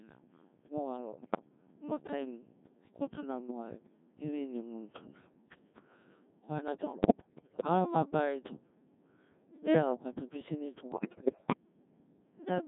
mo garo mo taim kotuna moga ivinimuni tuna. Korana tu garo mabari tu veregauka tu bisini tugamagi. Ena